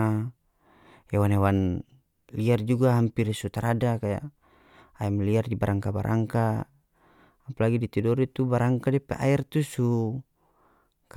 punah hewan-hewan liar juga hampir dia so tarada kaya ayam liar di barangka-barangka apalagi di tidore tu barangka depe aer tu su